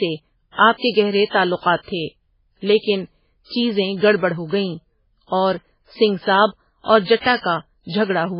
سے آپکے گہرے تعلوقات تھے لیکن چیزیں گڑبڑ ہوگئیں، اور سنگھ ساب اور جٹا کا جھگڑا